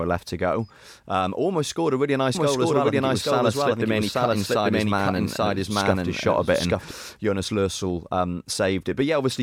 left to go. Um, almost scored a really nice goal as well. I think it was Salah slipped him in. He cut inside his man and, and uh, scuffed his shot a bit, and Jonas Lössl um, saved it. But yeah, obviously